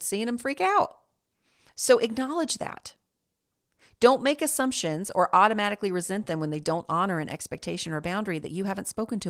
seeing them freak out. So acknowledge that. Don't make assumptions or automatically resent them when they don't honor an expectation or boundary that you haven't spoken to